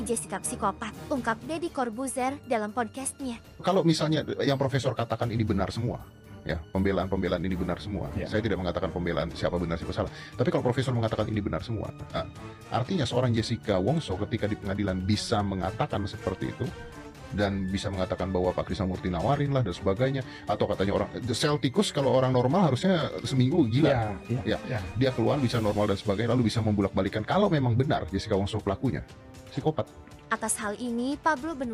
Jessica psikopat, ungkap Deddy Corbuzier dalam podcastnya. Kalau misalnya yang profesor katakan ini benar semua, ya pembelaan-pembelaan ini benar semua. Ya. Saya tidak mengatakan pembelaan siapa benar siapa salah. Tapi kalau profesor mengatakan ini benar semua, nah, artinya seorang Jessica Wongso ketika di pengadilan bisa mengatakan seperti itu, dan bisa mengatakan bahwa Pak Krisamurti nawarin lah dan sebagainya atau katanya orang sel tikus kalau orang normal harusnya seminggu gila iya, iya, ya, ya, ya. ya. dia keluar bisa normal dan sebagainya lalu bisa membulak balikan kalau memang benar Jessica Wongso pelakunya psikopat atas hal ini Pablo Benua